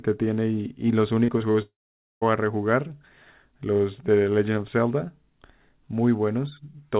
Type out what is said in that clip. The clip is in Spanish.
entretiene y, y los únicos juegos a rejugar, los de The Legend of Zelda, muy buenos,